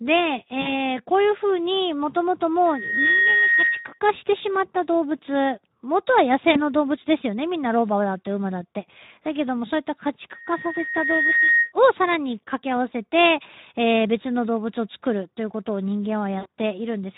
で、えー、こういうふうにもともともう人間が家畜化してしまった動物元は野生の動物ですよねみんな老婆だって馬だってだけどもそういった家畜化させた動物をさらに掛け合わせて、えー、別の動物を作るということを人間はやているんです